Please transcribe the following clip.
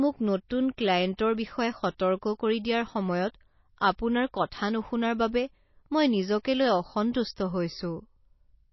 মোক নতুন ক্লায়েণ্টৰ বিষয়ে সতৰ্ক কৰি দিয়াৰ সময়ত আপোনাৰ কথা নুশুনাৰ বাবে মই নিজকে লৈ অসন্তুষ্ট হৈছোঁ।